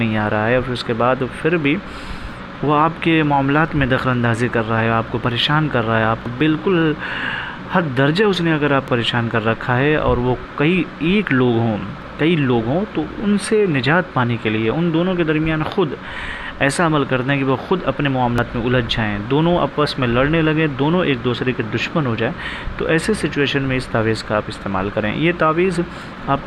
نہیں آ رہا ہے پھر اس کے بعد پھر بھی وہ آپ کے معاملات میں دخل اندازی کر رہا ہے آپ کو پریشان کر رہا ہے آپ بالکل ہر درجہ اس نے اگر آپ پریشان کر رکھا ہے اور وہ کئی ایک لوگ ہوں کئی لوگ ہوں تو ان سے نجات پانے کے لیے ان دونوں کے درمیان خود ایسا عمل کرتے ہیں کہ وہ خود اپنے معاملات میں الجھ جائیں دونوں اپس میں لڑنے لگیں دونوں ایک دوسرے کے دشمن ہو جائیں تو ایسے سچویشن میں اس تعویذ کا آپ استعمال کریں یہ تعویذ آپ